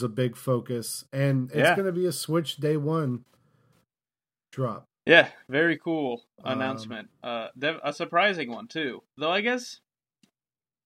a big focus, and it's yeah. going to be a Switch day one drop. Yeah, very cool um, announcement. Um, uh, a surprising one too, though. I guess,